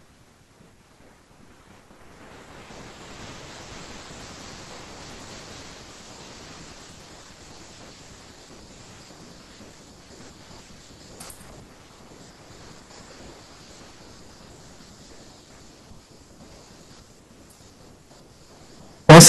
Com